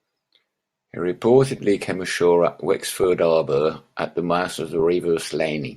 He reportedly came ashore at Wexford Harbour at the mouth of the River Slaney.